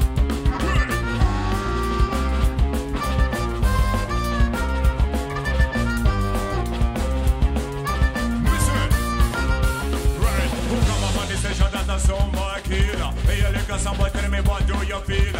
Cause some boy tell me what do you feel?